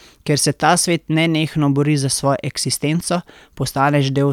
Ker se ta svet nenehno bori za svojo eksistenco, postaneš del